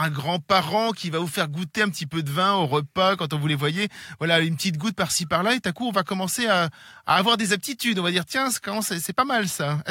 un grand-parent qui va vous faire goûter un petit peu de vin au repas quand on vous les voyait Voilà, une petite goutte par-ci par-là et à coup on va commencer à, à, avoir des aptitudes. On va dire, tiens, c'est pas mal ça.